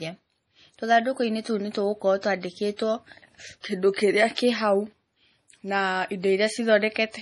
Tũthandũkũ-inĩ tũu nĩtũgũkorwo twandĩkĩtwo kĩndũ kĩrĩa kĩ hau na indo irĩa cithondekete